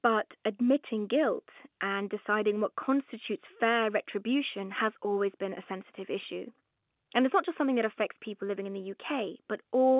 But admitting guilt and deciding what constitutes fair retribution has always been a sensitive issue. And it's not just something that affects people living in the UK, but all